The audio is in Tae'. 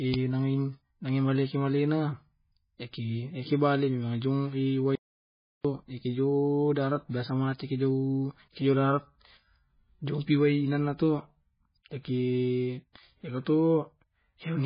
eh nangi-nangi maleki malena. Eki eki bale inajong i wai to. Eki jo darat, biasa ki mate jo eh jo darat, jompi wai inana to. Eki eki to hewan